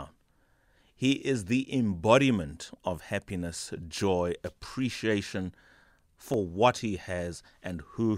He is the embodiment of happiness, joy, appreciation for what he has and who